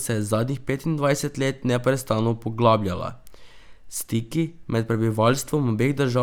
se je zadnjih petindvajset let neprestano poglabljala, stiki med prebivalstvom obeh držav